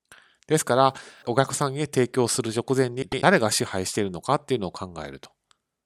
ですから、お客さんに提供する直前に誰が支配しているのかっていうのを考えると。